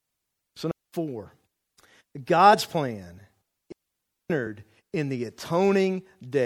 So, four, God's plan centered in the atoning